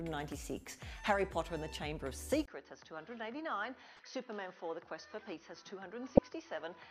296, Harry Potter and the Chamber of Secrets has 289, Superman 4 The Quest for Peace has 267,